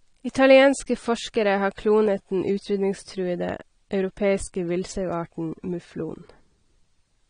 Italienske forskere har klonet den utrydningstruede europeiske villsauarten muflon.